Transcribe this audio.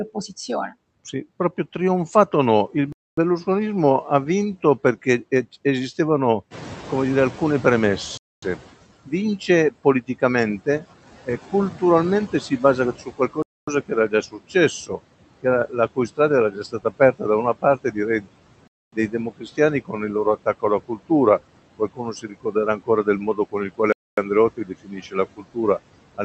dell'opposizione. Sì, proprio trionfato no, il berlusconismo ha vinto perché esistevano come dire, alcune premesse. Vince politicamente, eh, culturalmente si basa su qualcosa che era già successo, era, la cui strada era già stata aperta da una parte direi dei democristiani con il loro attacco alla cultura. Qualcuno si ricorderà ancora del modo con il quale Andreotti definisce la cultura all'inizio degli anni 50,